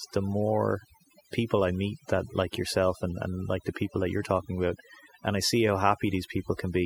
the more people I meet that, like yourself and, and like the people that you're talking about, and I see how happy these people can be.